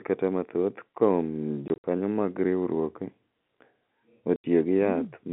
kata mathoth kuom jokanyo mag riwruokno otiyo gi yath